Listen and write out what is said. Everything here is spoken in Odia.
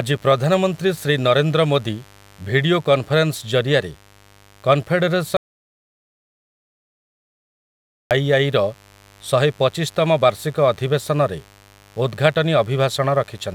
ଆଜି ପ୍ରଧାନମନ୍ତ୍ରୀ ଶ୍ରୀ ନରେନ୍ଦ୍ର ମୋଦୀ ଭିଡିଓ କନ୍ଫରେନ୍ସ ଜରିଆରେ କନଫେଡେରେସନ୍ ସିଆଇଆଇ ର ଶହେପଚିଶତମ ବାର୍ଷିକ ଅଧିବେଶନରେ ଉଦ୍‌ଘାଟନୀ ଅଭିଭାଷଣ ରଖିଛନ୍ତି